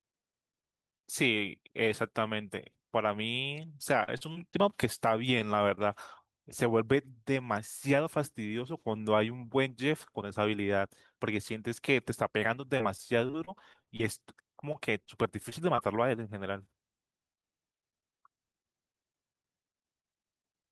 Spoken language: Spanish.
Sí, exactamente. Para mí, o sea, es un tema que está bien, la verdad. Se vuelve demasiado fastidioso cuando hay un buen Jeff con esa habilidad, porque sientes que te está pegando demasiado duro y es como que súper difícil de matarlo a él en general.